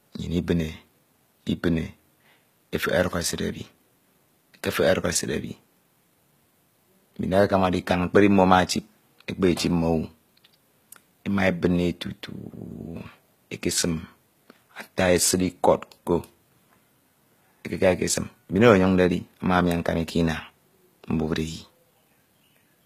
nnyin ibine e ibine e efehe ọduk esid ebi ekefehe oduk esid ebi mbin ekekamade ikañ ekped mmo ema etip ekpetetip mmowu ekesim ata esid ikọd ko mbin oro ọnyuñde edi amamia nkanika inañ mbubreyi